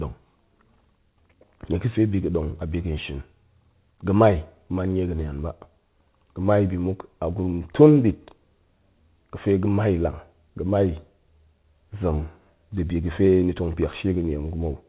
ɗong, nie ga̱fe bi ga̱ dong a bi ga̱n shi. ga̱mai man nie ga̱ nian ba, ga̱mai bi muk a gurum tun ɓit ga̱fe ga̱mai lang, zem ndibi ga̱fe ni tong piak shie ga̱nie muk mou,